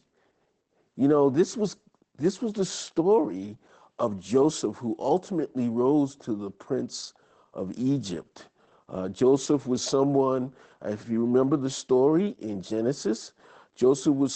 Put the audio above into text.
You know, this was this was the story of Joseph who ultimately rose to the prince of Egypt. Uh, Joseph was someone, if you remember the story in Genesis, Joseph was